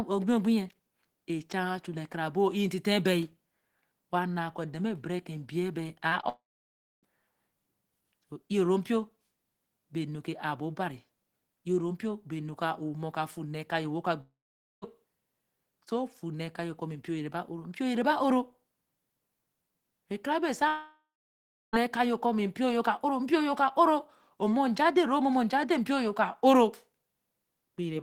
obi óbūu ye echāa chu lekara bo ntite bei ba na ko bere dei mbie be o ioronpio benu ke āa obari orompio be nu kaā o ka fuū nne ka yo āao ka sōo fu nne ka yo ko mpio be ka aoro e ba aoro eka bēe sāa nne ka yo ko mpio yo ka aoro mpio yo ka aora aōo mmo nja de ru aōo m̄momo nja de ru mpio yo kāa aoro ekpi re